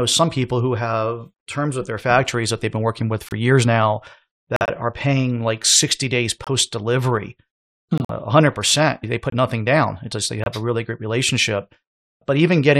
some people who have terms with their factories that they've been working with for years now that are paying like 60 days post delivery, hmm. uh, 100%. They put nothing down. It's just they have a really great relationship. But even